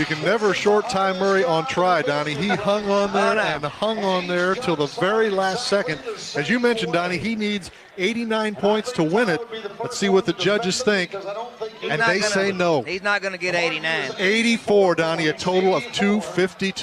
you can never short Ty Murray on try, Donnie. He hung on there and hung on there till the very last second. As you mentioned, Donnie, he needs 89 points to win it. Let's see what the judges think. And they say no. He's not going to get 89. 84, Donnie, a total of 252.